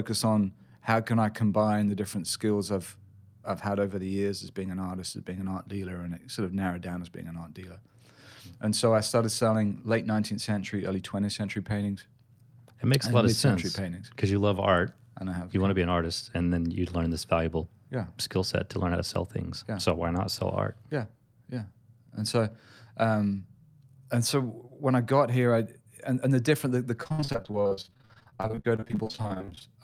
on how can I combine the different skills I've I've had over the years as being an artist, as being an art dealer, and it sort of narrowed down as being an art dealer. And so I started selling late 19th century, early 20th century paintings. It makes a lot of sense because you love art. And I have you want to be an artist, and then you'd learn this valuable yeah. skill set to learn how to sell things. Yeah. So why not sell art? Yeah, yeah. And so, um, and so when I got here, I and, and the different the, the concept was, I would go to people's homes